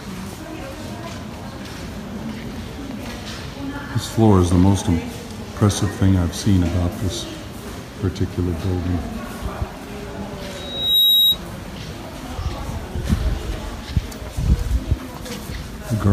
This floor is the most impressive thing I've seen about this particular building. The